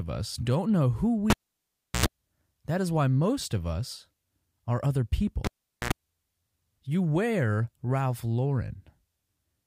of us don't know who we That is why most of us are other people. You wear Ralph Lauren,